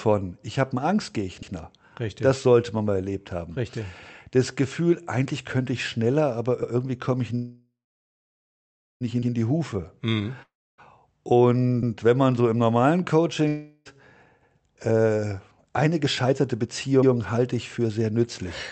von, ich habe einen Angstgegner, Richtig. Das sollte man mal erlebt haben. Richtig. Das Gefühl, eigentlich könnte ich schneller, aber irgendwie komme ich nicht in die Hufe. Mhm. Und wenn man so im normalen Coaching äh, eine gescheiterte Beziehung halte ich für sehr nützlich.